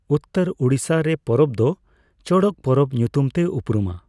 ᱩᱛᱛᱚᱨ ᱩᱲᱤᱥᱥᱟᱨᱮ ᱯᱚᱨᱚᱵᱽ ᱫᱚ ᱪᱚᱲᱚᱠ ᱯᱚᱨᱵᱚ ᱧᱩᱛᱩᱢᱛᱮ ᱩᱯᱨᱩᱢᱟ ᱾